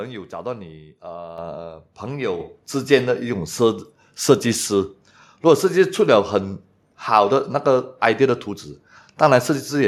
能有找到你呃朋友之间的一种设设计师。如果设计出了很好的那个 I D e a 的图纸，当然设计师也